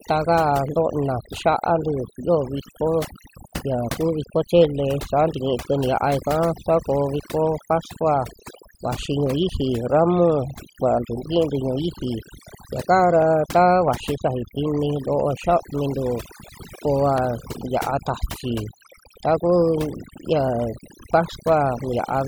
xitaka tonina tixiantu, yoo viko ya kuu viko chele saa tikii tuku niyaa yaka, sa koo viko pascua vaxi ñuju iixi ramu kuantu takintu ñuju iixi, yaka'ra ta vaxi safi kini loova xiamintu koa xiaa tachi, taku ya pascua tiya'a